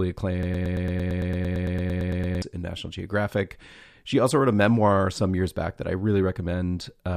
acclaimed. in National Geographic. She also wrote a memoir some years back that I really recommend.